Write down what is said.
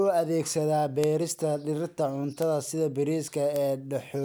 adeegsadaa beerista dhirta cuntada sida bariiska ee dooxooyinka